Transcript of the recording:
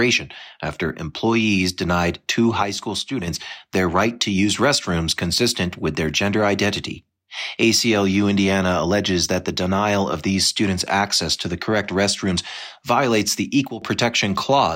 after employees denied two high school students their right to use restrooms consistent with their gender identity. ACLU Indiana alleges that the denial of these students access to the correct restrooms violates the Equal Protection Clause